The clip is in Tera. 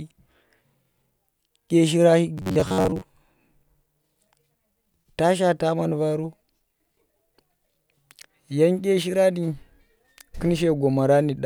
dye shira nje kharo ta shata mon varo yang dye shira ni kin gomara ni